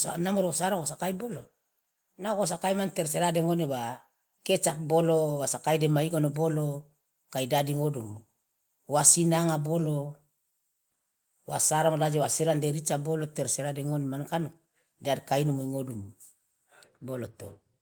naoko namoro wa sarongo wa sakai bolo naoko wo sakai mane tersera de ngone wa kecap bolo wa sakai dema igono bolo kai dadi ngodumu wa sinanga bolo wa sarongo de aje wa sirang de rica bolo tersera de ngone man kan dari kainomo ingodumu boloto.